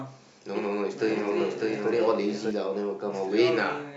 no no yesterday never come yesterday all lazy lah all never come ah win ah